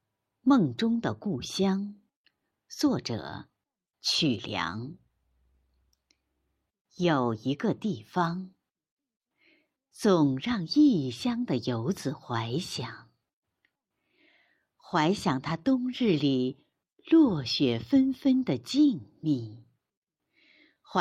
梦中的故乡，作者曲梁。有一个地方，总让异乡的游子怀想，怀想他冬日里落雪纷纷的静谧，怀